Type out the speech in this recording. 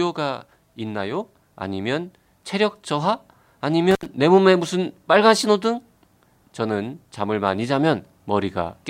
요요가 있나요? 아니면 체력 저하? 아니면 내 몸에 무슨 빨간 신호등? 저는 잠을 많이 자면 머리가